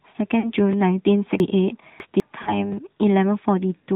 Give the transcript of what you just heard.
second June nineteen sixty eight time eleven forty two